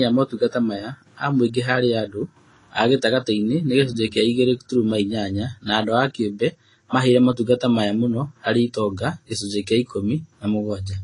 a motungata maya a mũingĩ harĩ andũ a gĩtagatĩ-inĩ nĩ gĩcunjĩ kĩa igĩrĩ turuma inyanya na andũ kĩũmbe maheire motungata maya mũno harĩ itonga gĩcunjĩ kĩa ikũmi na mũgwanja